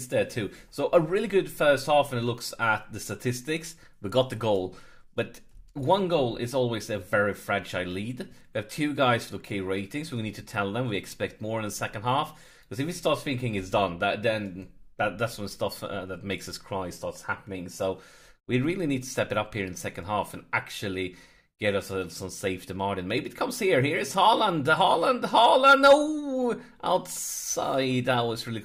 there too. So a really good first half when it looks at the statistics. We got the goal, but one goal is always a very fragile lead. We have two guys with okay ratings. We need to tell them we expect more in the second half. Because if we start thinking it's done, that then that, that's when stuff uh, that makes us cry starts happening. So we really need to step it up here in the second half and actually get ourselves on safety margin. Maybe it comes here. Here is Haaland. Haaland. Haaland. No! Outside. That was really